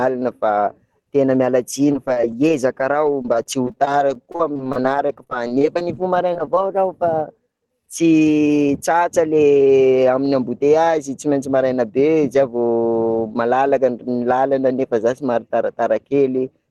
lalana, fa tena miala tsiny fa hiezaka r'aho mba tsy ho tara koa amin'ny manaraka, fa nefa nifoha maraina avao r'aho fa tsy tratra le amin'ny emboteiazy, tsy maintsy maraina be zay vao malalaka ny lalana nefa zaho somary taratara kely,